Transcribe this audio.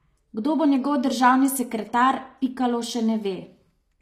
Kdo bo njegov državni sekretar, Pikalo še ne ve.